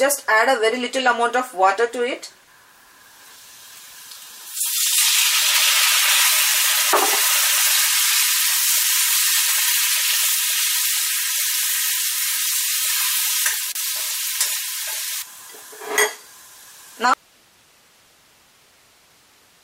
just add a very little amount of water to it. Now